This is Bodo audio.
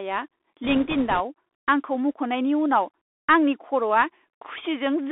लिंक्डइनआव आंखौ मुंख'नायनि उनाव आंनि खर'आ खुसिजों